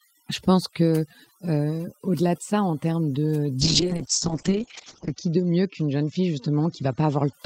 Je pense que au-delà de ça, en termes de d'hygiène et de santé, qui de mieux qu'une jeune fille justement qui va pas avoir le